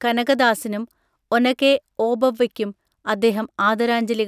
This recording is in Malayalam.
കനകദാസിനും ഒനകെ ഓബവ്വയ്ക്കും അദ്ദേഹം ആദരാഞ്ജലികൾ